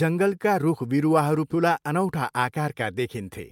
जङ्गलका रुख बिरुवाहरू ठुला अनौठाे आकारका देखिन्थे।